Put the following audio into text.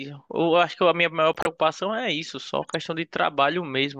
eu acho que a minha maior preocupação é isso, só questão de trabalho mesmo,